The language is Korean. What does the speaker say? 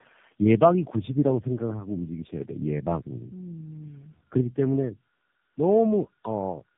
예방이 90이라고 생각을 하고 움직이셔야 돼. 예방이. 음. 그렇기 때문에 너무 어